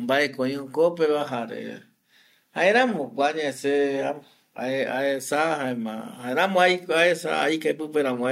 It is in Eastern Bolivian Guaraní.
mbae ko oi jokopeva jare jaeramo ko añae se apo aesa jaema jaeramo aikua aesa aike pipe ramo